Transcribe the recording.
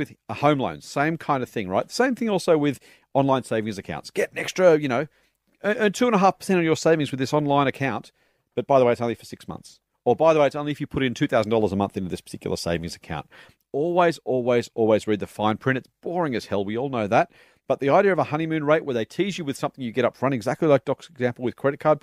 with a home loan, same kind of thing, right? Same thing also with online savings accounts. Get an extra, you know, earn 2.5% on your savings with this online account. But by the way, it's only for six months. Or by the way, it's only if you put in $2,000 a month into this particular savings account. Always, always, always read the fine print. It's boring as hell. We all know that. But the idea of a honeymoon rate where they tease you with something you get up front, exactly like Doc's example with credit card